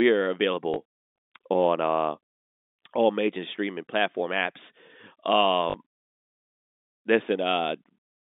we are available on uh, all major streaming platform apps. Um, listen, uh,